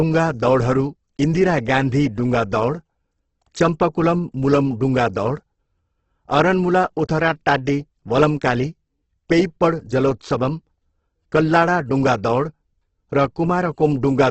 डुङ्गा दौडहरू इन्दिरा गान्धी डुङ्गा दौड, चम्पकुलम मुलम डुङ्गा दौड, अरनमुला उथरट्टाडी वल्लमकाली, पेइप्पड जलोत्सवम, कल्लाडा डुङ्गा दौड र कुमारकोम डुङ्गा